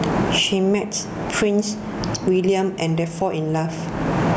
she meets Prince Siegfried and they fall in love